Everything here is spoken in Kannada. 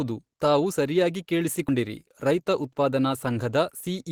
ಹೌದು, ತಾವು ಸರಿಯಾಗಿ ಕೇಳಿಸಿಕೊಂಡಿರಿ, ರೈತ ಉತ್ಪಾದನಾ ಸಂಘದ